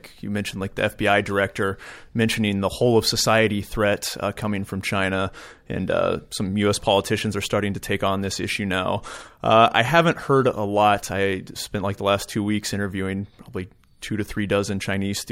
you mentioned, like the FBI director mentioning the whole of society threat uh, coming from China, and uh, some U.S. politicians are starting to take on this issue now. Uh, I haven't heard a lot. I spent like the last two weeks interviewing probably two to three dozen Chinese